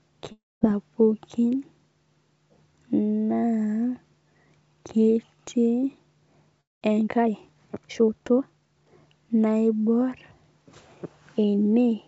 kisapukin naa ketii nekae shoto naibor